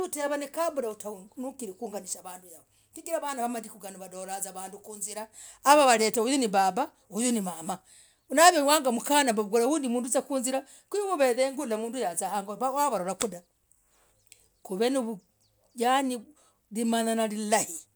kutevaa kabla ujag kung'anisha vanduu yavoo chigirah vanaa wamadiku nganooh wadolana vanduu kuizirah amah. walete huyu ni babah, huyu ni mamah navewangamkanah anyolah mduu undii kuizirah, ku. nauveegoo ulolah mnduu azaa hangoo mbo molomakudah kuv yani kumanyanaa niliai